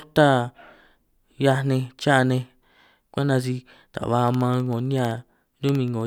torta ꞌhiaj nej cha nej kwenta, si ta ba maam ꞌngo nihia runꞌ ꞌngo